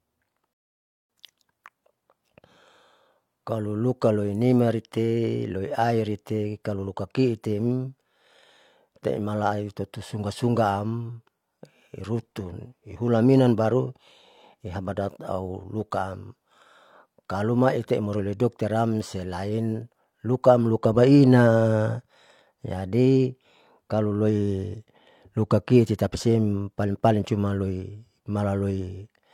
Kalo luka loinima rekee loiairitakalo luka kiitemnuma itaem mala alitati sunga sunga am irutun, hulaminan baru ihabadat aunuma siam, kalo maite imoto loidokteram siula ahen lukaam luka maina, jadi kalo loi luka kiti tatisiem paling paling cuma loi malaloi